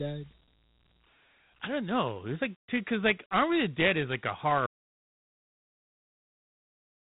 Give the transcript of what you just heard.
Dead? I don't know. It's like because like Army of the Dead is like a horror